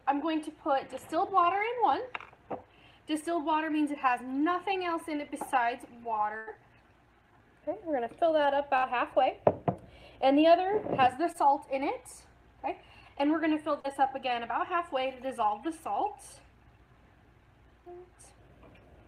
I'm going to put distilled water in one, Distilled water means it has nothing else in it besides water. Okay, we're going to fill that up about halfway. And the other has the salt in it. Okay, and we're going to fill this up again about halfway to dissolve the salt.